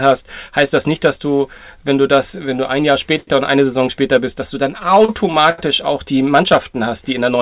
hast, heißt das nicht, dass du, wenn du das, wenn du ein Jahr später und eine Saison später bist, dass du dann automatisch auch die Mannschaften hast, die in der neuen